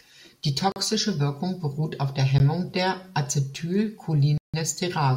Die toxische Wirkung beruht auf der Hemmung der Acetylcholinesterase.